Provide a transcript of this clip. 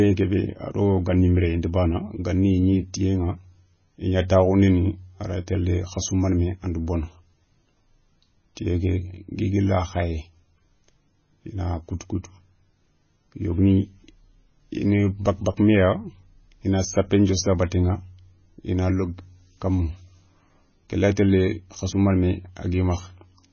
ké bé a do gani mbiréyé inta bana gani gni tiyeηa i gna takhoundini, a raya télé khassou mané mé anta bono tiyé ké guili guila khayé na koutou koutou yogoni i na baka baka mé ya ina sapé ndiossi da batéηa i na logui kamou, ké layi télé khassou manémé, a gui makha